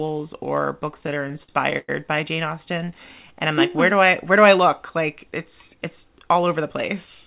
sequels or books that are inspired by Jane Austen, and I'm like, mm-hmm. where do I where do I look? Like it's it's all over the place.